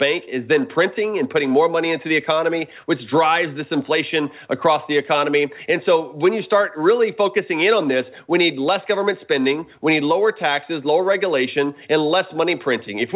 bank is then printing and putting more money into the economy, which drives this inflation across the economy. And so when you start really focusing in on this, we need less government spending, we need lower taxes, lower regulation, and less money printing. If